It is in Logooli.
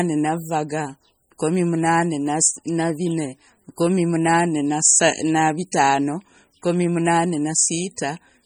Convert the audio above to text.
na gavaga, makomi mnane na vinne. makomi mnane na vitano. makomi mnane na sita.